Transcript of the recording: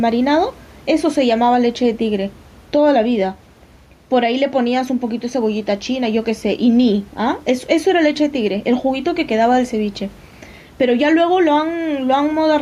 marinado, eso se llamaba leche de tigre, toda la vida por ahí le ponías un poquito de cebollita china, yo qué sé, y ni, ¿ah? eso eso era leche de tigre, el juguito que quedaba del ceviche. Pero ya luego lo han, lo han